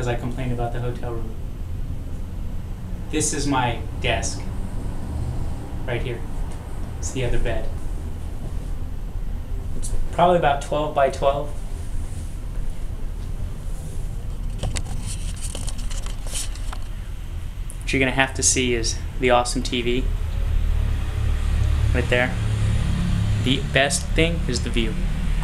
I complain about the hotel room. This is my desk. Right here. It's the other bed. It's probably about 12 by 12. What you're going to have to see is the awesome TV right there the best thing is the view.